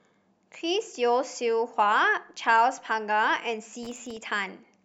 Chris Yeo Siew Hua Charles Paglar and C C Tan